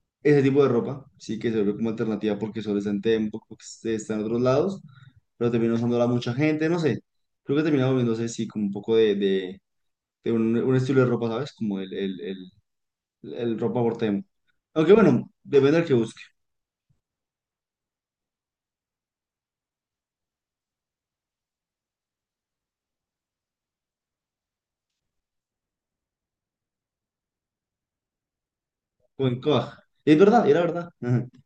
ese tipo de ropa, sí, que se vuelve como alternativa porque solo está en Temu, porque se- está en otros lados, pero termina usándola mucha gente, no sé, creo que termina volviéndose, sí, como un poco de, de, de un, un estilo de ropa, ¿sabes? Como el, el, el, el ropa por Temu. Aunque bueno, depende del que busque, o en Coag. Es verdad, era verdad.